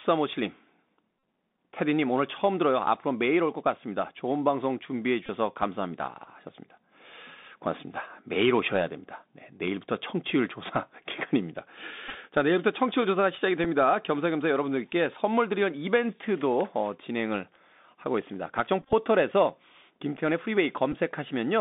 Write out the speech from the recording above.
7 테디님 오늘 처음 들어요. 앞으로 매일 올 것 같습니다. 좋은 방송 준비해 주셔서 감사합니다. 하셨습니다. 고맙습니다. 매일 오셔야 됩니다. 네, 내일부터 청취율 조사 기간입니다. 자, 내일부터 청취율 조사가 시작이 됩니다. 겸사겸사 여러분들께 선물 드리는 이벤트도 어, 진행을 하고 있습니다. 각종 포털에서 김태현의 프리웨이 검색하시면요.